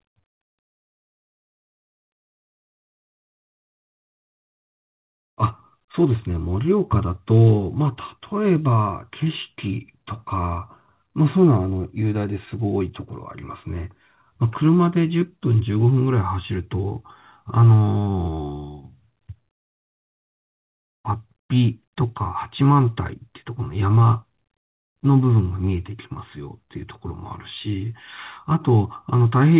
あ、そうですね。盛岡だと、まあ、例えば、景色とか、まあ、そういうのは、あの、雄大ですごいところはありますね。まあ、車で10分、15分ぐらい走ると、あのー八臂とか八幡平っていうところの山の部分が見えてきますよっていうところもあるし、あと、あの、太平